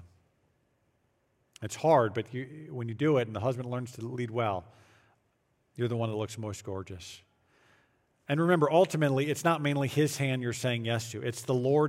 It's hard, but you, when you do it and the husband learns to lead well, you're the one that looks most gorgeous. And remember, ultimately, it's not mainly his hand you're saying yes to, it's the Lord's